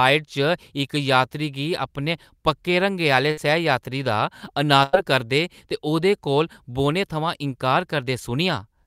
flight च इक यात्री गी अपने पक्के रंगै आह्‌ले सैह-यात्री दा अनादर करदे ते ओह्दे कोल बौह्‌ने थमां इन्कार करदे सुनेआ